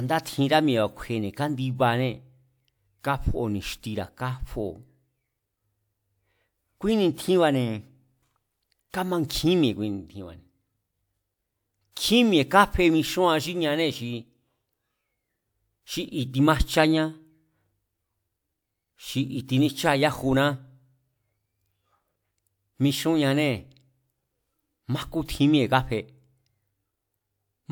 ndá tjinra mi̱e̱ba̱ kjuene̱, kándibanée̱, kafoo̱ ni̱xtira̱ káfoo̱, kui ni̱tjinba̱ne̱ kámankjín mi̱e̱ kui ni̱tjinba̱ne̱, nkjín mi̱e̱ kafe mixúan xí nane xi i̱ timájcháñá xi i̱ tiníjcháayájuná, mixúnñanée̱ májkú tjin miée̱ káfe,